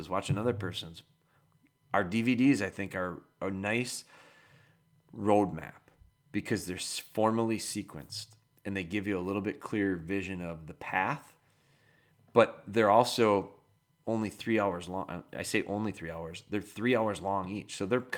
watch another person's. Our DVDs, I think, are a nice roadmap because they're formally sequenced and they give you a little bit clearer vision of the path, but they're also only three hours long. Uh, I say only three hours. They're three hours long each, so they're